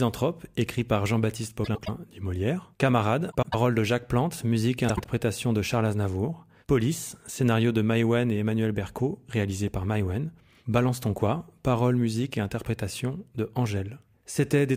Misanthrope, écrit par Jean-Baptiste Poquelin du Molière. Camarade, paroles de Jacques Plante, musique et interprétation de Charles Aznavour. Police, scénario de Maïwen et Emmanuel Berco, réalisé par Maïwen. Balance ton quoi, paroles, musique et interprétation de Angèle. C'était Des